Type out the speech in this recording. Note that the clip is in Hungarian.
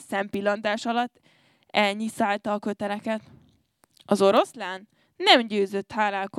szempillantás alatt elnyiszálta a kötereket. Az oroszlán nem győzött hálálkodni.